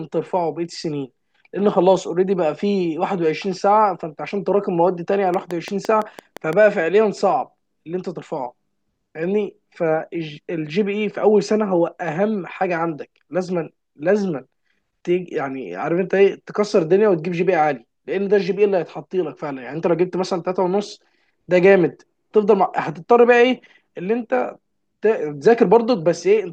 ترفعه بقيه السنين لان خلاص اوريدي بقى فيه 21 ساعه فانت عشان تراكم مواد تانية على 21 ساعه فبقى فعليا صعب اللي انت ترفعه فاهمني فالجي بي اي في اول سنه هو اهم حاجه عندك لازما لازما تيجي يعني عارف انت ايه تكسر الدنيا وتجيب جي بي إيه عالي لان ده الجي بي إيه اللي هيتحط لك فعلا يعني انت لو جبت مثلا 3 ونص ده جامد تفضل مع... هتضطر بقى ايه اللي انت ت- تذاكر برضك بس ايه انت